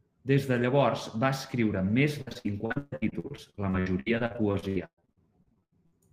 Des de llavors va escriure més de cinquanta títols, la majoria de poesia.